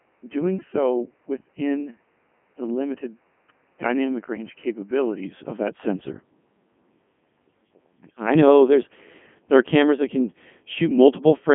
doing so within the limited dynamic range capabilities of that sensor. I know there's there are cameras that can shoot multiple